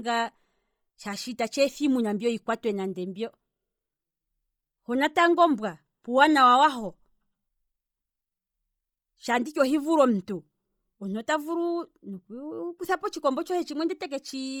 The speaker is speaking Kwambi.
shaashi iteetha iimuna mbyoo yikwatwe nande mbyo, ho natango ombwa puuwanawa waho, sho anditi ohivule omuntu, omuntu ota vulu oku kuthapo otshikombo tshohe tshimwe ndele teke tshi